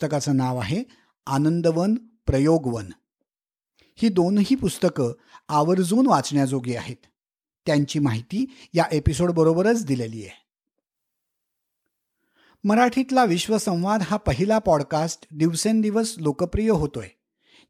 पुस्तकाचं नाव आहे आनंदवन प्रयोगवन ही दोनही पुस्तकं आवर्जून वाचण्याजोगी आहेत त्यांची माहिती या एपिसोडबरोबरच दिलेली आहे मराठीतला विश्वसंवाद हा पहिला पॉडकास्ट दिवसेंदिवस लोकप्रिय होतोय